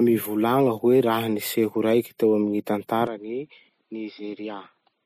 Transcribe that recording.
mivolagna hoe raha-niseho raiky teo amy gny tantaran'i Nizeria?